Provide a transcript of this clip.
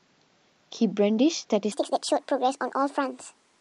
he brandished statistics that showed progress on all fronts